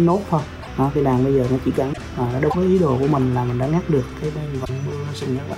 nốt thôi đó, cái đàn bây giờ nó chỉ cần à, nó đúng với ý đồ của mình là mình đã ngắt được cái modulation các bạn